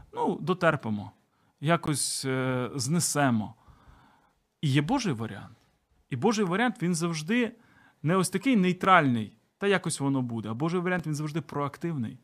Ну, дотерпимо, якось е, знесемо. І є Божий варіант. І Божий варіант він завжди не ось такий нейтральний, та якось воно буде. А Божий варіант він завжди проактивний.